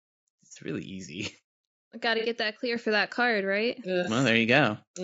it's really easy. Got to get that clear for that card, right? Ugh. Well, there you go.